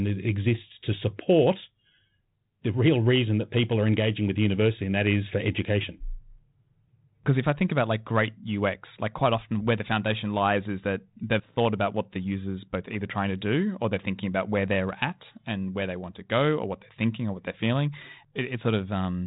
It exists to support the real reason that people are engaging with the university, and that is for education. Because if I think about like great UX, like quite often where the foundation lies is that they've thought about what the user's both either trying to do or they're thinking about where they're at and where they want to go or what they're thinking or what they're feeling. It, it sort of um,